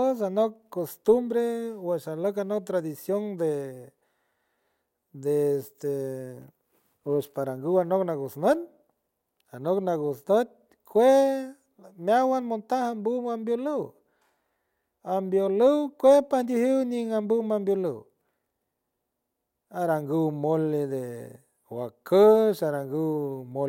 anock costumbre washaulack anock tradición de, de este pues parangu anock nangus nuty, anock nangus nuty cue meowan montaja mbu mambielu, ambielu cuot patijuot ñingambut mambielo arangu mole de huacuch arangu mole